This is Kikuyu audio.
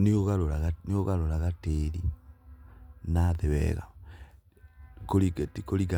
nĩũgarũraga tĩri na thĩ wega kũringana